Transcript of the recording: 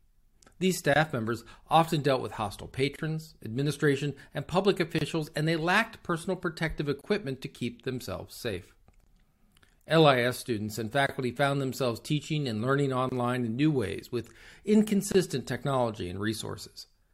These staff members often dealt with hostile patrons, administration, and public officials, and they lacked personal protective equipment to keep themselves safe. LIS students and faculty found themselves teaching and learning online in new ways with inconsistent technology and resources.